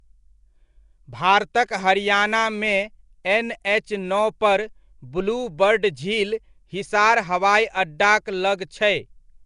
भारतक हरियाणा, मे एनएच नओ पर ब्लू बर्ड झील हिसार हवाइ अड्डाक लग छै।